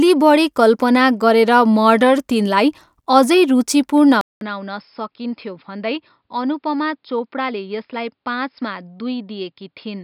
अलि बढी कल्पना गरेर मर्डर तिनलाई अझै रुचिपूर्ण बनाउन सकिन्थ्यो भन्दै अनुपमा चोपडाले यसलाई पाँचमा दुई दिएकी थिइन्।